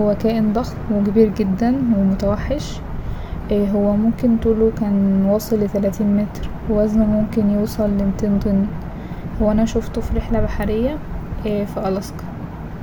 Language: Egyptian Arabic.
هو كائن ضخم وكبير جدا ومتوحش هو ممكن طوله كان واصل لتلاتين متر ووزنه ممكن يوصل لمتين طن، وأنا شوفته في رحلة بحرية في ألاسكا